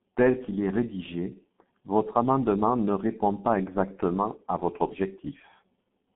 Tel qu’il est rédigé, votre amendement ne répond pas exactement à votre objectif.